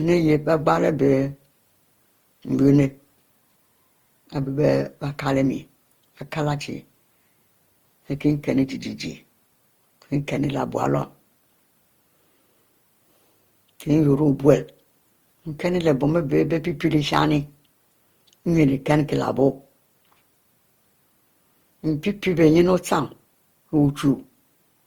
arieh bigh lbie nninu. lbie arikile miel bie kiele chie, mie kie muie leh buiehlum mie kieh wurro obulee mie kiennu, leh bon bie biepiepie leh-ishin enin rie conkieh leh bu mie bie ninne ochien leh wuchiu